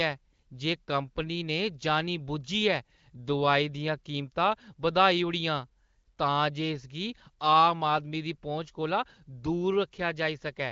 ऐ जे कंपनी ने जानी-बुज्झियै दोआई दियां कीमतां बधाई ओड़ियां तां जे इसगी आम आदमी दी पहुंच कोला दूर रक्खेआ जाई सकै।